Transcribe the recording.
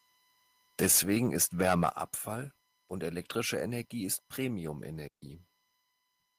Deswegen ist Wärme Abfall und elektrische Energie ist Premium-Energie.